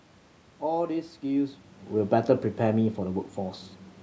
all these skills will better prepare me for the workforce